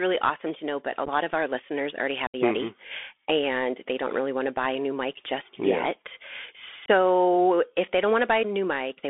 really awesome to know, but a lot of our listeners already have Yeti mm-hmm. and they don't really want to buy a new mic just yet. So, if they don't want to buy a new mic, they